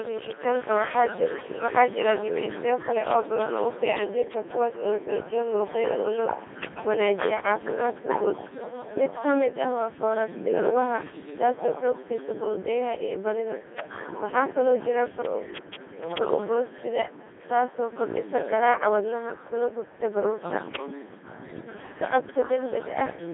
riixitanka waxaa jira jimicsiyo kale oo badan oo u fiican jirka kuwaas oo xoojiya murqaha una wanaajiya caafimaadka guud. Mid kamid ah waa foorarsiga lugaha taasoo xoog siisa bowdyaha iyo barida. Waxaa kaloo jira kor u boodista taasoo kordhisa garaaca wadnaha kuna gubta baruurta. Socodka degdega ah